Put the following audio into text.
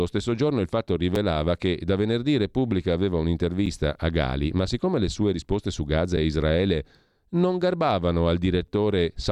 lo stesso giorno il fatto rivelava che da venerdì Repubblica aveva un'intervista a Gali, ma siccome le sue risposte su Gaza e Israele non garbavano al direttore